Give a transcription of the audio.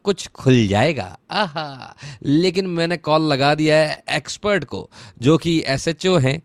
कुछ खुल जाएगा आहा लेकिन मैंने कॉल लगा दिया है एक्सपर्ट को जो कि एसएचओ हैं